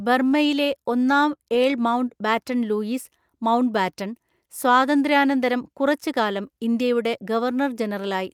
ബർമ്മയിലെ ഒന്നാം earl Mountbatten Louis Mountbatten, സ്വാതന്ത്ര്യാനന്തരം കുറച്ചുകാലം ഇന്ത്യയുടെ ഗവർണർ ജനറലായി